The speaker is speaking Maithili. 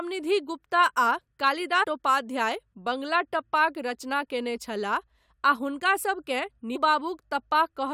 रामनिधि गुप्ता आ कालिदास चट्टोपाधाय बंगला टप्पाक रचना कयने छलाह आ हुनकासभकेँ बाबूक तप्पा कहल